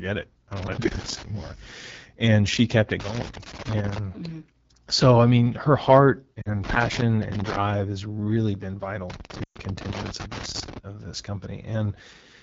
it. I don't want to do this anymore. And she kept it going. And mm-hmm. so, I mean, her heart and passion and drive has really been vital to continuance of this, of this company. And